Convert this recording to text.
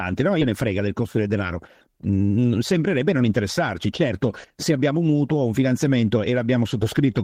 No? In ne frega del costo del denaro? Mm, sembrerebbe non interessarci. Certo, se abbiamo un mutuo o un finanziamento e l'abbiamo sottoscritto